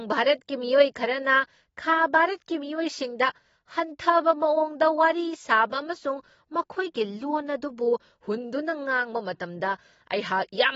ꯚꯥꯔꯠꯀꯤ ꯃꯤꯑꯣꯏ ꯈꯔꯅ ꯈꯥ ꯚꯥꯔꯠꯀꯤ ꯃꯤꯑꯣꯏꯁꯤꯡꯗ ꯍꯟꯊꯕ ꯃꯋꯣꯡꯗ ꯋꯥꯔꯤ ꯁꯥꯕ ꯑꯃꯁꯨꯡ ꯃꯈꯣꯏꯒꯤ ꯂꯣꯟ ꯑꯗꯨꯕꯨ ꯍꯨꯟꯗꯨꯅ ꯉꯥꯡꯕ ꯃꯇꯝꯗ ꯑꯩꯍꯥꯛ ꯌꯥꯝꯅ